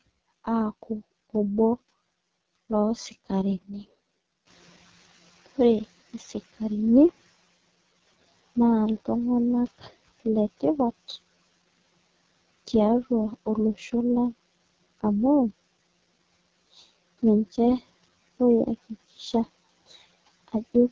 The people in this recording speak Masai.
aaku obo losikarini ore sikarini na ltunganak letipat tiatua olosho lang amu ninche oiakikisha ano